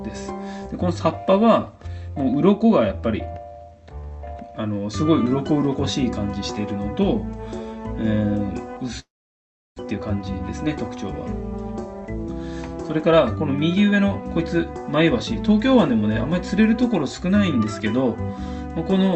ですでこのさっぱはもう鱗がやっぱりあのすごい鱗鱗しい感じしているのと、えー、薄ていう感じですね特徴はそれからこの右上のこいつ前橋東京湾でもねあんまり釣れるところ少ないんですけどこの